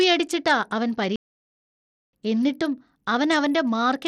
കോപ്പിയടിച്ചിട്ടാ അവൻ പരീക്ഷ എന്നിട്ടും അവൻ അവന്‍റെ